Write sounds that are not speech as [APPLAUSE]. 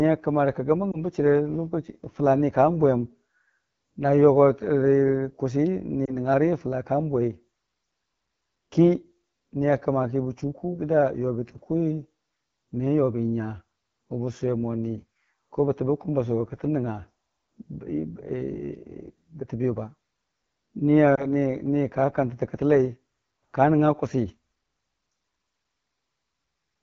akəma rə kagəm bangəm bə chərem [UNINTELLIGIBLE] fəla ni kangbwem na yogorə ii [HESITATION] kʊsi ni nəngngari a fəla kangwei kini kakəmaki bə chukʊ kida nyobitə kʊwi men yobi nya wʊban sʊwe mo ni [UNINTELLIGIBLE] bətəbə kʊwʊm basʊwego kələ nəngnga [HESITATION] bətəbi yʊ, niya ni ni ka kantətə kətəlei ka nəngnga kʊsi